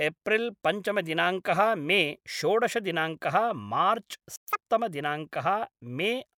April पञ्चमदिनाङ्कः May षोडशदिनाङ्कः March सप्तमदिनाङ्कः मे